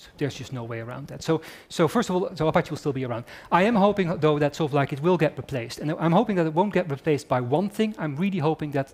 there's just no way around that. So, so first of all, so Apache will still be around. I am hoping, though, that sort of like it will get replaced, and I'm hoping that it won't get replaced by one thing. I'm really hoping that